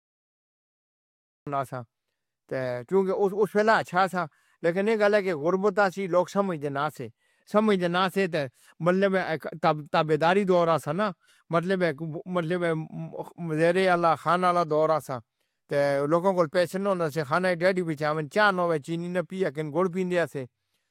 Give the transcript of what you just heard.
بݨا ہا تاں او والا چنگا ہا۔ پر ایہ نئیں آکھدا کہ غربت ہے لوک سمجھ جانے سے۔ سمجھ جانے سے تاں مطلب تݙاں بیڈاری دوہرایا نہ مطلب اک مطلب زیرہ والا کھان والا دوہرایا ہے۔ لوکاں کوں پیسے نہ ہووݨ سے کھانے دی ڈرٹی وی چھَن چار نو چینی پیؤ کن گُڑ پیندے سے